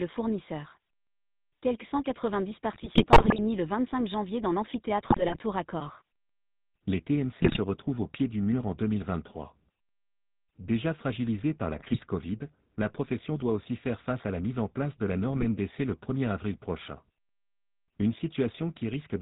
le fournisseur. Quelques 190 participants réunis le 25 janvier dans l'amphithéâtre de la Tour Accor. Les TMC se retrouvent au pied du mur en 2023. Déjà fragilisés par la crise Covid, la profession doit aussi faire face à la mise en place de la norme NDC le 1er avril prochain. Une situation qui risque